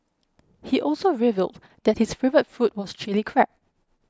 he also revealed that his favourite food was Chilli Crab